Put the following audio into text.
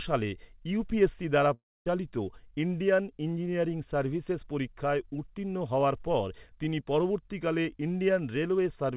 সালে ইউ.পি.এস.সি দ্বারা পরিচালিত ইন্ডিয়ান ইঞ্জিনিয়ারিং সার্ভিসেস পরীক্ষায় উত্তীর্ণ হওয়ার পর তিনি পরবর্তীকালে ইন্ডিয়ান রেলওয়ে সার্ভিস